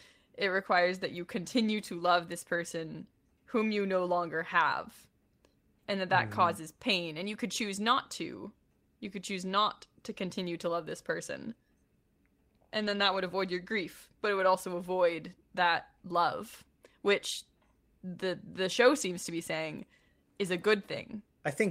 it requires that you continue to love this person whom you no longer have and that that mm. causes pain and you could choose not to you could choose not to continue to love this person and then that would avoid your grief but it would also avoid that love which the the show seems to be saying is a good thing. I think